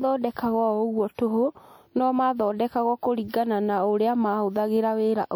matiathondekagwo o ũguo tũhũ, no maathondekagwo kũringana na ũrĩa mahũthagĩra wĩra